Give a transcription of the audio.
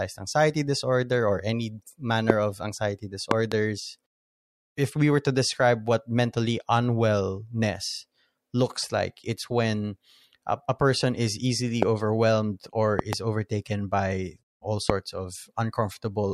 anxiety disorder or any manner of anxiety disorders. If we were to describe what mentally unwellness looks like, it's when a, a person is easily overwhelmed or is overtaken by all sorts of uncomfortable